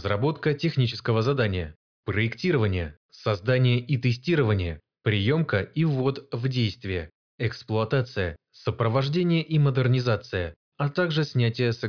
Разработка технического задания, проектирование, создание и тестирование, приемка и ввод в действие, эксплуатация, сопровождение и модернизация, а также снятие с